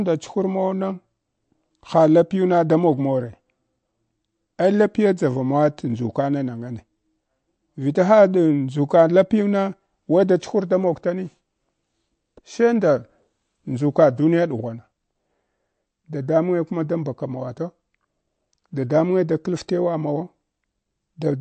chuhur mawana ha lapiyuna da mogmaware ai lapiye dʒvamawa t’ ndʒuka nana ngane vita haɗan ndʒuka lapiyuna weh da chuhur da mog tani sheh nda nʒuka duniye ɗughwan dadamange kuma da mbakawawato, dadamange da klaf tewa mawa,